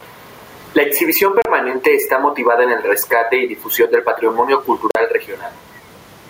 La exhibición permanente está motivada en el rescate y difusión del patrimonio cultural regional.